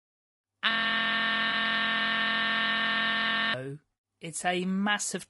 know it's a massive